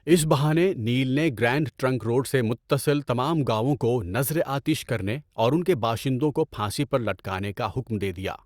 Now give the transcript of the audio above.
اس بہانے، نیل نے grand trunk road سے متصل تمام گاوؤں کو نذر آتش کرنے اور ان کے باشندوں کو پھانسی پر لٹکانے کا حکم دے دیا۔